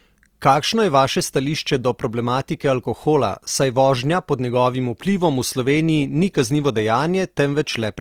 Kakšno je vaše stališče do problematike alkohola, saj vožnja pod njegovim vplivom v Sloveniji ni kaznivo dejanje, temveč le